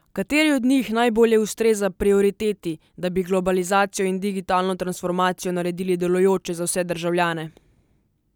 Kateri od njih najbolje ustreza prioriteti, da bi globalizacijo in digitalno transformacijo naredili delujočo za vse državljane?